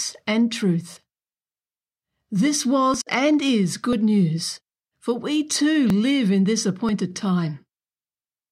and truth. This was and is good news, for we too live in this appointed time.